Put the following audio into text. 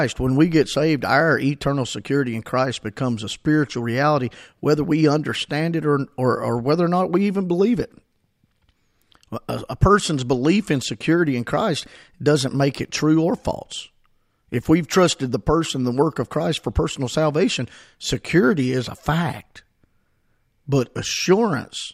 when we get saved, our eternal security in Christ becomes a spiritual reality, whether we understand it or, or, or whether or not we even believe it. A, a person's belief in security in Christ doesn't make it true or false. If we've trusted the person, the work of Christ for personal salvation, security is a fact. But assurance